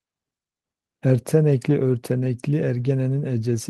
Ertenekli örtenekli Ergene'nin ecesi